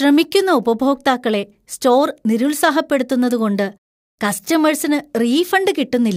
ശ്രമിക്കുന്ന ഉപഭോക്താക്കളെ സ്റ്റോർ നിരുത്സാഹപ്പെടുത്തുന്നതു കൊണ്ട് കസ്റ്റമേഴ്സിന് റീഫണ്ടു കിട്ടുന്നില്ല.